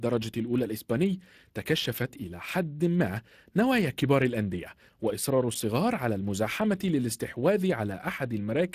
الدرجة الأولى الإسباني تكشفت إلى حد ما نوايا كبار الأندية وإصرار الصغار على المزاحمة للاستحواذ على أحد المراكز